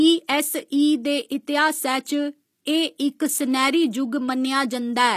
DSE. दे इतिहासै च एह् इक सनैह्‌री जुग मन्नेआ जंदा